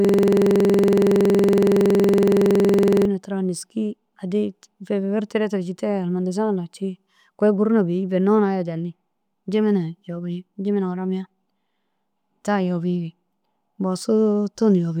yobiŋa, Jimina tira nêski addi tigigir tira cii te alimatasiyo duro cii kôi gur na bêi bênoo na aya danni. Jimina yobiĩ furamiya ta yobigi bosu tunu yobiĩ.